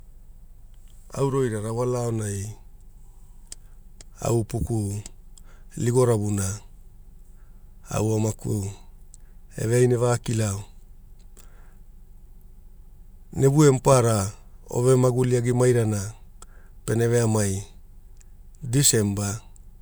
roira ana ala aonai au Upuku Ligo Ravuna au Amaku eveaina evakilao ne uve maparara ove maguli mai agirana pene veamai Disemba,